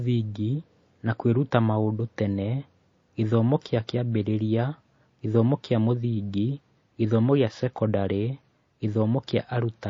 Mũthingi na Kwĩruta Maũndũ Tene (gĩthomo kĩa kĩambĩrĩria, gĩthomo kĩa mũthingi, gĩthomo kĩa sekondarĩ, gĩthomo kĩa arutani)